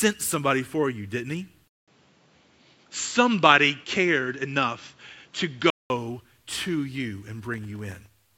somebody for you, didn't he? Somebody cared enough to go to you and bring you in